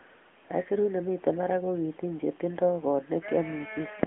isurut nemiten barak kokitiny che tindo kot nekiamishen.